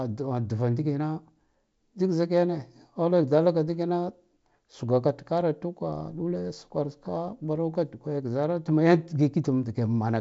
“d-dva” ndikena dink zikene uɗa dalaka dekene suggaka tkara tuka ɗule sulkwarska ɓaroka dikgwaya ka zaraz tama yank digigitan manaka